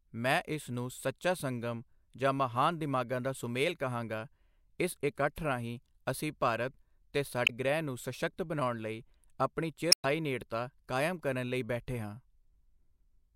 ਮੈਂ ਇਸ ਨੂੰ ਸੱਚਾ ਸੰਗਮ ਜਾਂ ਮਹਾਨ ਦਿਮਾਗ਼ਾਂ ਦਾ ਸੁਮੇਲ ਕਹਾਂਗਾ, ਇਸ ਇਕੱਠ ਰਾਹੀਂ ਅਸੀਂ ਭਾਰਤ ਤੇ ਸਾਡੇ ਗ੍ਰਹਿ ਨੂੰ ਸਸ਼ੱਕਤ ਬਣਾਉਣ ਲਈ ਆਪਣੀ ਚਿਰ ਸਥਾਈ ਨੇੜਤਾ ਕਾਇਮ ਕਰਨ ਲਈ ਬੈਠੇ ਹਾਂ।